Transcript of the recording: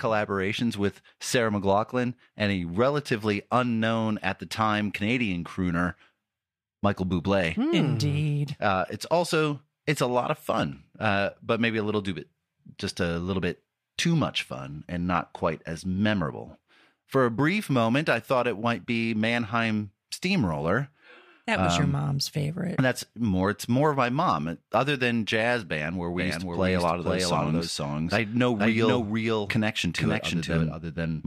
collaborations with Sarah McLachlan and a relatively unknown at the time Canadian crooner, Michael Bublé. Hmm. Indeed, uh, it's also it's a lot of fun, uh, but maybe a little bit just a little bit too much fun and not quite as memorable. For a brief moment, I thought it might be Mannheim Steamroller that was um, your mom's favorite. And that's more, it's more of my mom. Other than jazz band, where we used to play a lot of those songs, I had no real connection to it other than